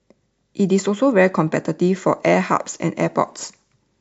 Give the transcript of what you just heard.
it is also very competitive for air hubs and airports